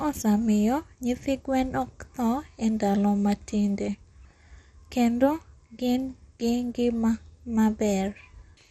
osamiyo nyithi gwen ok thoo endalo matinde. Kendo gin gi ngima maber.